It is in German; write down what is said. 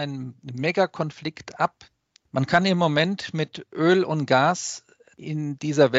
ein Megakonflikt ab. Man kann im Moment mit Öl und Gas in dieser